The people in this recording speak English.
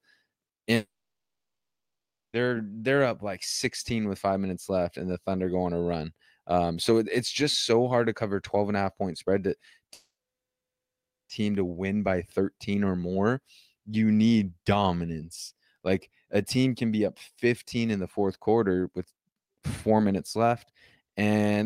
in they're they're up like 16 with five minutes left, and the Thunder go on a run. Um, so it, it's just so hard to cover 12 and a half point spread to team to win by 13 or more you need dominance. Like a team can be up 15 in the fourth quarter with four minutes left, and